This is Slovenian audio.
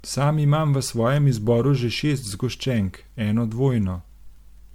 Sam imam v svojem izboru že šest zgoščenk, eno dvojno.